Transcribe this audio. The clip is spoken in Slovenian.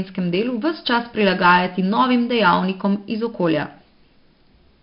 delu ves čas prilagajati novim dejavnikom iz okolja.